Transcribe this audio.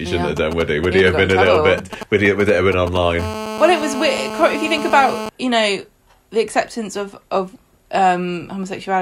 he shouldn't yeah. have done, would he? Would he, he have been a little bit? Would he? Would it have been online? well, it was weird. If you think about, you know, the acceptance of of um, homosexuality